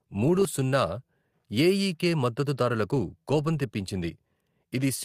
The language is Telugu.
మూడు సున్నా , ఏఈకె మద్దతుదారులకు కోపం తెప్పించింది, ఇది